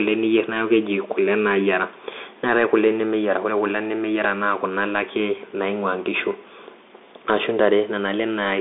kule niyierr neeku keji kule naayiara neetae kule nemeyiara ore kule nemeyiara naa kuna ale ake naingua inkishu ashuu intare nena ale naa